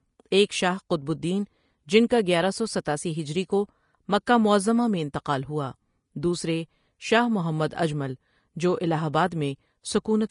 ایک شاہ قطب الدین جن کا گیارہ سو ستاسی ہجری کو مکمہ معظمہ میں انتقال ہوا، دوسرے شاہ محمد اجمل جو الہ آباد میں سکونت